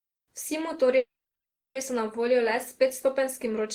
Vsi motorji so na voljo le s petstopenjskim